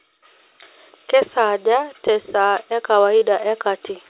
kesaaja te esaa ee kawaida ee kati